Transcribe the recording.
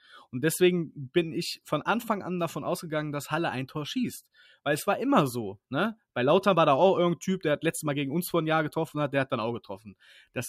Und deswegen bin ich von Anfang an davon ausgegangen, dass Halle ein Tor schießt. Weil es war immer so. Ne? Bei Lautern war da auch irgendein Typ, der hat letztes Mal gegen uns vor einem Jahr getroffen hat, der hat dann auch getroffen. Das